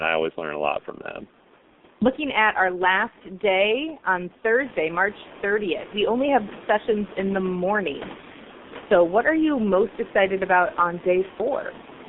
I always learn a lot from them. Looking at our last day on Thursday, March 30th, we only have sessions in the morning. So, what are you most excited about on day four?